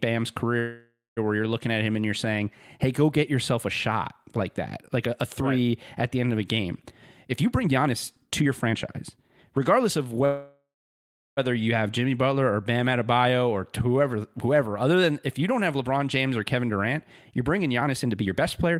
Bam's career where you're looking at him and you're saying, "Hey, go get yourself a shot like that, like a, a three right. at the end of a game." If you bring Giannis to your franchise, regardless of whether you have Jimmy Butler or Bam Adebayo or whoever, whoever, other than if you don't have LeBron James or Kevin Durant, you're bringing Giannis in to be your best player.